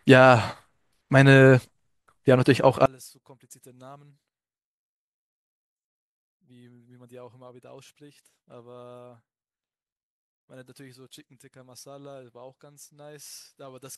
ja, meine, die haben natürlich auch alles so komplizierte Namen, wie, wie man die auch immer wieder ausspricht. Aber Man hat natürlich so Chicken Tikka Masala, das war auch ganz nice. Aber das